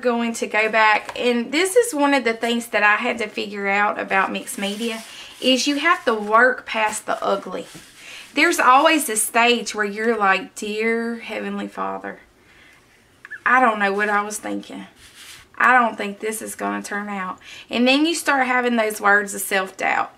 going to go back, and this is one of the things that I had to figure out about mixed media is you have to work past the ugly. There's always a stage where you're like, Dear Heavenly Father, I don't know what I was thinking. I don't think this is going to turn out. And then you start having those words of self-doubt.